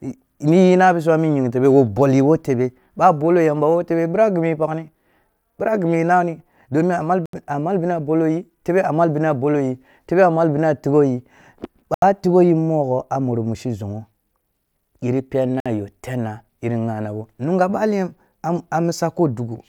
i niyi nabisum a ying tebe wo bol yi wo tebe, bo a bolo yamba wo tebe biri ghi mu yi bakni, bira ghi mu yiri na ni, domin a mal… a mal bini a bolo yi tebe a mal bini a bolo yi, tebe a mal bini a tigho yi, bo a tigho yi mogho a muri mushi zonwo yiri peniniyo tenna, yiri ghanabo, nunga bali a a misa ko dugu